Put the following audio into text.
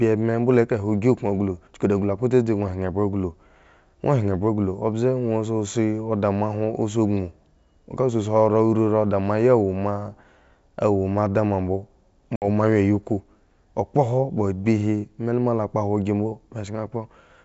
ebme mble o si ygi ukuŋ glu uchuku da anglu kpo dzedze gdo hwin ebure anglu gwo hwin ebure anglu ombze ŋwo sa si da mohwon o si a gboŋ nga o sa urii ra da moa hwin la wo ma ada moa mbo moa moawyen yaku okpohwo ba agbi hi me lu la da kpohwo gi mbo me shen akphro